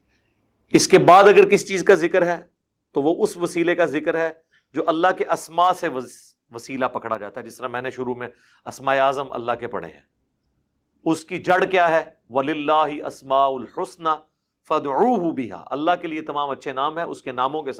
اس کے بعد اگر کس چیز کا ذکر ہے تو وہ اس وسیلے کا ذکر ہے جو اللہ کے اسما سے وسیلہ پکڑا جاتا ہے جس طرح میں نے شروع میں اسماء اعظم اللہ کے پڑھے ہیں اس کی جڑ کیا ہے ولی اللہ اسما الحسن فدر بھی اللہ کے لیے تمام اچھے نام ہے اس کے ناموں کے